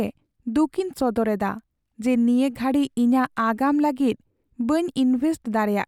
ᱫᱩᱠᱤᱧ ᱥᱚᱫᱚᱨ ᱮᱫᱟ ᱡᱮ ᱱᱤᱭᱟᱹ ᱜᱷᱟᱹᱲᱤᱡᱽ ᱤᱧᱟᱹᱜ ᱟᱜᱟᱢ ᱞᱟᱹᱜᱤᱫ ᱵᱟᱹᱧ ᱤᱱᱵᱷᱮᱥᱴ ᱫᱟᱲᱮᱭᱟᱜ